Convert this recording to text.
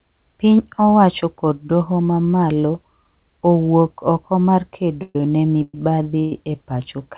Piny owacho kod doho ma malo owuok oko mar kedo ne mibadhi e pacho